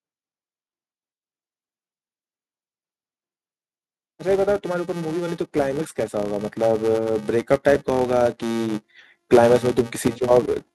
अच्छा ये बताओ तुम्हारे ऊपर मूवी बनी तो क्लाइमेक्स कैसा होगा मतलब ब्रेकअप टाइप का होगा कि क्लाइमेक्स में तुम किसी जॉब